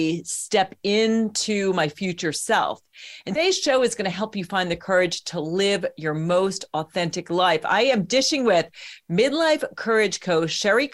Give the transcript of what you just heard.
step into my future self. And today's show is going to help you find the courage to live your most authentic life. I am dishing with midlife courage coach Sheree